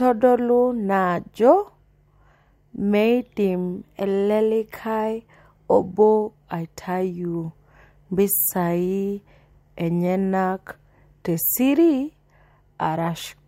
kitodolu ajo meidim elelikae obo aitau mpisai enyenak tesiri